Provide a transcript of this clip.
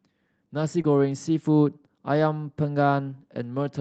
Nasi Goreng seafood ayam panggang and